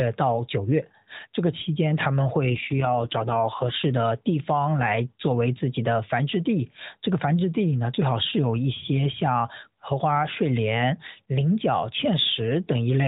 到九月这个期间，他们会需要找到合适的地方来作为自己的繁殖地。这个繁殖地里呢，最好是有一些像荷花、睡莲、菱角、芡实等一